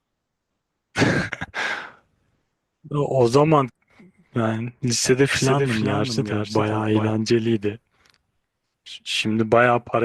O o zaman ben lisede filandım gerçi de bayağı eğlenceliydi. Ş- Şimdi bayağı paraya